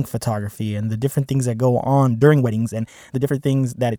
photography and the different things that go on during weddings and the different things that it